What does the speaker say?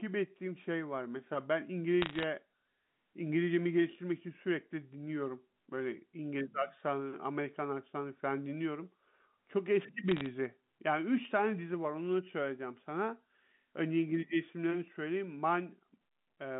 ettiğim şey var. Mesela ben İngilizce İngilizcemi geliştirmek için sürekli dinliyorum. Böyle İngiliz aksanı, Amerikan aksanı falan dinliyorum. Çok eski bir dizi. Yani üç tane dizi var. Onu da söyleyeceğim sana. Önce İngilizce isimlerini söyleyeyim. Mind, e,